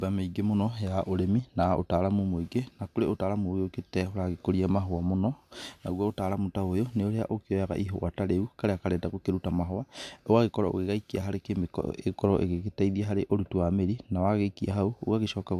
mĩingĩ mũno ya ũrĩmi na ũtaramu mũingĩ, na kũrĩ ũtaramu ũgĩũkĩte ũragĩkũria mahũa mũno, naguo ũtaramu ta ũyũ nĩ ũrĩa ũkĩoyaga ihũa ta rĩu karĩa karenda gũkĩruta mahũa, ũgagĩkorwo ugĩgaikia harĩ kĩmĩko ĩgũgĩkorwo igĩgĩteithia harĩ ũruti wa mĩri, na wagĩikia hau, ũgagĩcoka